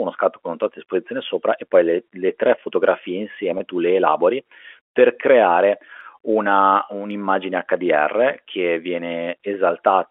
uno scatto con un tot di esposizione sopra e poi le, le tre fotografie insieme tu le elabori per creare una, un'immagine HDR che viene esaltata,